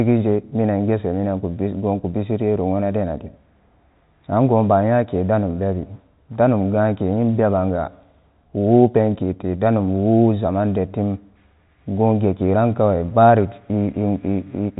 kutigije minan geshe goon ku bishi tero nwonna den na dim an goon ba nyake donum bebi na dim an goon ba nyake danum bebi danum woo zamande tim goon gekeran ga bari i'i'i